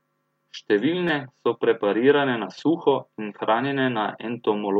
Številne so preparirane na suho in hranjene na entomoloških